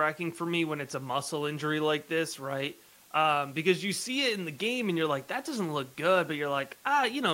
wracking for me when it's a muscle injury like this, right? Um, because you see it in the game and you're like, that doesn't look good, but you're like, ah, you know,